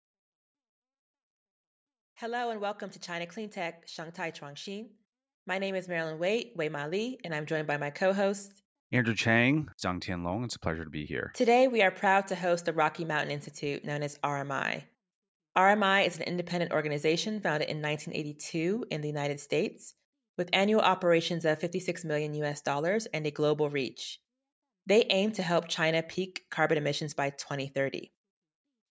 Hello and welcome to China Clean Tech Shanghai Chuangxin. My name is Marilyn Waite, Wei Ma Li, and I'm joined by my co-host Andrew Chang, Zhang Tianlong. It's a pleasure to be here. Today we are proud to host the Rocky Mountain Institute, known as RMI. RMI is an independent organization founded in 1982 in the United States, with annual operations of 56 million US dollars and a global reach. They aim to help China peak carbon emissions by 2030.